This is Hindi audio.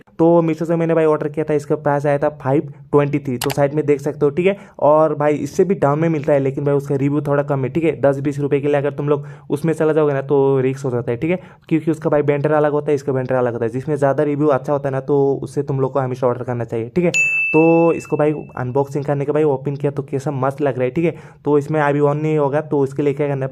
तो मीशो से मैंने भाई ऑर्डर किया था इसका प्राइस आया था फाइव ट्वेंटी थ्री तो साइड में देख सकते हो ठीक है और भाई इससे भी डाउन में मिलता है लेकिन भाई उसका रिव्यू थोड़ा कम है ठीक है दस बीस रुपए के लिए अगर तुम लोग उसमें चला जाओगे ना तो रिक्स हो जाता है ठीक है क्योंकि उसका भाई बेंटर अलग होता है इसका बैंटर अलग होता है जिसमें ज़्यादा रिव्यू अच्छा होता है ना तो उससे तुम लोग को हमेशा ऑर्डर करना चाहिए ठीक है तो इसको भाई अनबॉक्सिंग करने के भाई ओपन किया तो कैसा मस्त लग रहा है ठीक है तो इसमें अभी ऑन नहीं होगा तो इसके लिए क्या करना है